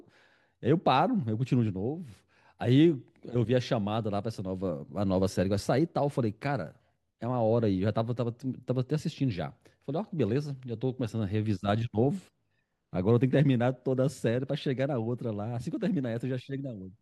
Aí Eu paro, eu continuo de novo. Aí eu vi a chamada lá pra essa nova, a nova série que vai sair e tal. Eu falei, cara, é uma hora aí. Eu já tava, tava, tava até assistindo já. Falei, ó, que beleza, já tô começando a revisar de novo. Agora eu tenho que terminar toda a série pra chegar na outra lá. Assim que eu terminar essa, eu já chego na outra.